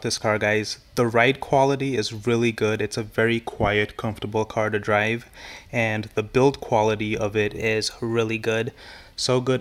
this car, guys. The ride quality is really good. It's a very quiet, comfortable car to drive, and the build quality of it is really good. So good,